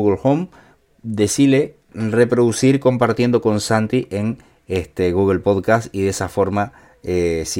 Google Home, decile reproducir compartiendo con Santi en este Google Podcast y de esa forma eh, si